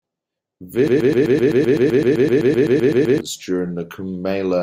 This during the Kumbhmela